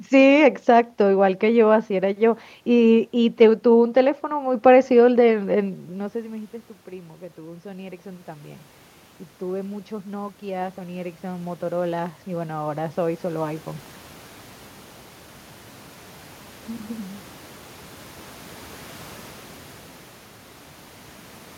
Sí, exacto, igual que yo, así era yo. Y, y te, tuvo un teléfono muy parecido al de, en- no sé si me dijiste es tu primo, que tuvo un Sony Ericsson también. Y tuve muchos Nokia, Sony Ericsson, Motorola, y bueno, ahora soy solo iPhone.